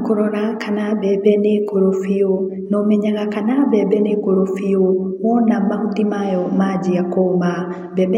kũrora kana mbembe nĩ ngũrũ biũ. Na ũmenyaga kana mbembe nĩ ngũrũ biũ, wona mahuti mayo maanjia kũũma. Mbembe